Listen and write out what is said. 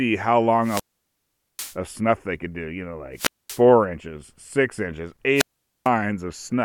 see how long of snuff they could do. You know, like four inches, six inches, eight lines of snuff.